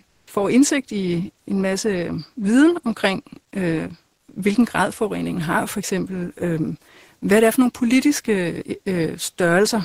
får indsigt i en masse øh, viden omkring, øh, hvilken grad forureningen har, for eksempel. Øh, hvad det er for nogle politiske øh, størrelser,